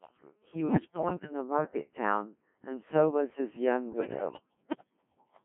He was born in the market-town, and so was his young widow.